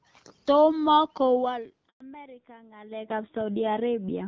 Tomokowol Amerika ngalek ab Saudi Arabia.